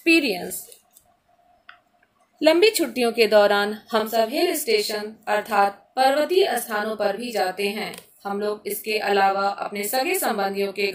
experience. लंबी छुट्टियों के दौरान हम सब हिल स्टेशन अर्थात पर्वतीय स्थानों पर भी जाते हैं हम लोग इसके अलावा अपने सगे संबंधियों के